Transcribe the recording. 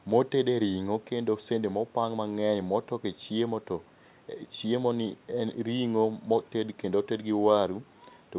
motede ring'o kendo sende mopang mang'eny mitoke chiemo to chiemoni en ring'o moted kendo oted gi waru. To